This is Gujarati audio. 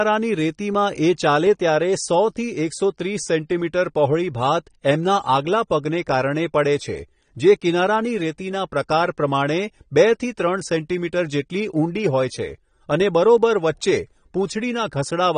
કીનારાની રેતીમાં એ ચાલે ત્યારે સોથી એકસો ત્રીસ સેન્ટીમીટર પહોળી ભાત એમના આગલા પગને કારણે પડે છે જે કીનારાની રેતીના પ્રકાર પ્રમાણે બેથી ત્રણ સેન્ટીમીટર જેટલી ઊંડી હોય છે અને બરોબર વચ્ચે પુંછડીના ઘસડાવાથી